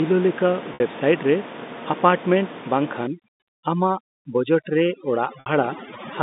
ᱡᱤᱞᱳ ᱞᱮᱠᱟ ᱳᱭᱮᱵᱥᱟᱭᱤᱴᱨᱮ ᱮᱯᱟᱨᱴᱢᱮᱱᱴ ᱵᱟᱝᱷᱟᱱ ᱟᱢᱟᱜ ᱵᱟᱡᱮᱴᱨᱮ ᱚᱲᱟᱜ ᱵᱷᱟᱲᱟ